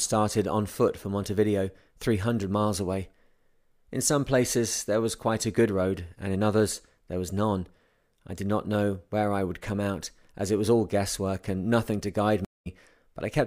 started on foot for Montevideo, 300 miles away. In some places there was quite a good road, and in others there was none. I did not know where I would come out, as it was all guesswork and nothing to guide me, but I kept